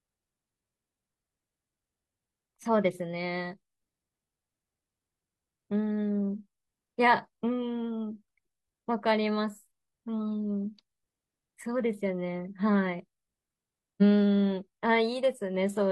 そうですね。うーん、いや、うーん、わかります。うーん、そうですよね。はい。ーん、あ、いいですね、そ